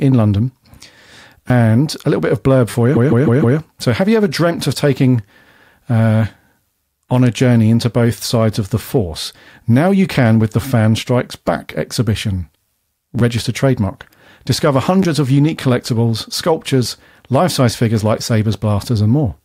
in London. And a little bit of blurb for you. So, have you ever dreamt of taking uh, on a journey into both sides of the Force? Now you can with the Fan Strikes Back exhibition, registered trademark. Discover hundreds of unique collectibles, sculptures, life size figures, lightsabers, blasters, and more.